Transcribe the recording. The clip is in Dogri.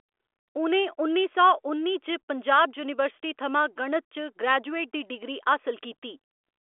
उ'नें उन्नी सौ उन्नी च पंजाब यूनीवर्सिटी थमां गणित च ग्रेजुएट दी डिग्री हासल कीती।